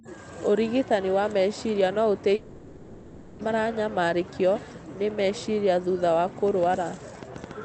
Ũrigitani wa meciria no ũteithie maranyamarĩkio nĩ meciria thutha wa kũrũara.